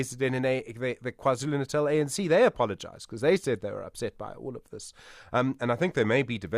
KZNNA, the, the KwaZulu Natal ANC. They apologized because they said they were upset by all of this. Um, and I think there may be